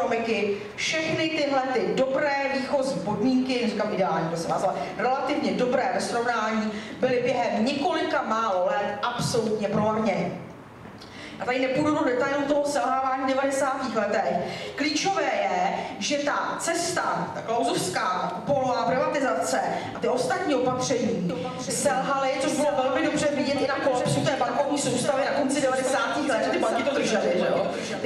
ekonomiky, všechny tyhle ty dobré výchozí podmínky, říkám ideální, to se vás, ale relativně dobré ve srovnání, byly během několika málo let absolutně promarněny. A tady nepůjdu do detailu toho selhávání v 90. letech. Klíčové je, že ta cesta, ta klauzovská, polová privatizace a ty ostatní opatření selhaly, což bylo velmi dobře vidět i na kolapsu té bankovní soustavy na konci 90. let, že ty banky to držely, že jo? Ty